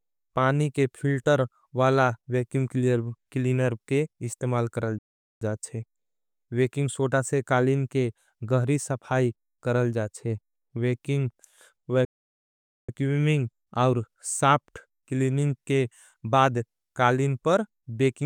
पानी के फिल्टर। वाला वैक्यूम किलिनर के इस्तेमाल करल जाएच्छे। वैकिंग सोटा से कालिन के गहरी सफाई करल। जाएच्छे वैकिंग वैक्यूमिंग और साफ्ट किलिनिंग के। बाद कालिन पर बेकिंग